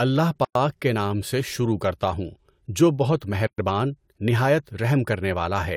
اللہ پاک کے نام سے شروع کرتا ہوں جو بہت مہربان، نہایت رحم کرنے والا ہے۔